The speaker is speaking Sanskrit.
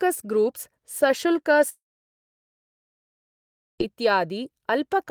ग्रूप्स्, सशुल्क इत्यादि